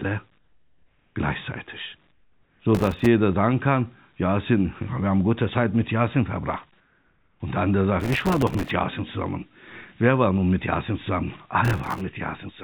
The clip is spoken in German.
gleichzeitig. So dass jeder sagen kann, Yasin, wir haben gute Zeit mit Yasin verbracht. Und dann der sagt, ich war doch mit Yasin zusammen. Wer war nun mit Yasin zusammen? Alle waren mit Yasin